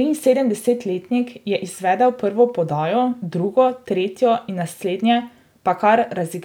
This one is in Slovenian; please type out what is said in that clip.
Triinsedemdesetletnik je izvedel prvo podajo, drugo, tretjo in naslednje pa kar